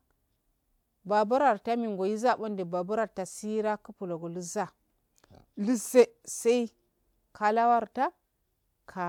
baburta mingoyi zabunde babur afa sira ku pulogoluza lusai sai kulowar ta